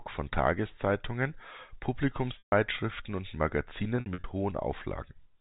von Tageszeitungen, Publikumszeitschriften und Magazinen mit hohen Auflagen.